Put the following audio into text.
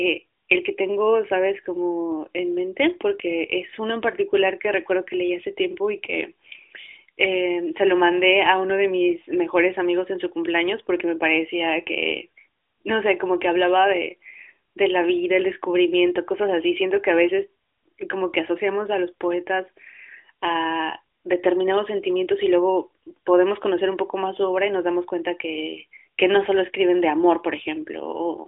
que, el que tengo, ¿sabes? Como en mente, porque es uno en particular que recuerdo que leí hace tiempo y que eh, se lo mandé a uno de mis mejores amigos en su cumpleaños porque me parecía que, no sé, como que hablaba de, de la vida, el descubrimiento, cosas así. Siento que a veces como que asociamos a los poetas a determinados sentimientos y luego podemos conocer un poco más su obra y nos damos cuenta que, que no solo escriben de amor, por ejemplo, o,